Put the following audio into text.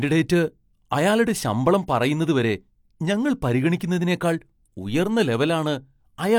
candidate അയാൾടെ ശമ്പളം പറയുന്നത് വരെ ഞങ്ങൾ പരിഗണിക്കുന്നതിനേക്കാൾ ഉയർന്ന ലെവൽ ആണ് അയാൾ